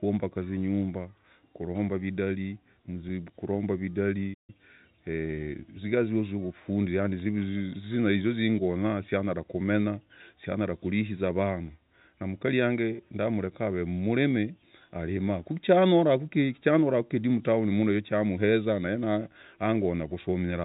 Kuumbaka inyumba. kuromba vidari. Igasi yosi igonya sianyara kumenya. siaranya kurihiza vana. Na mukari wange nda mreka mmurimi arima. Kunyora mmutown humu ni cha muheza na angonya kusominyira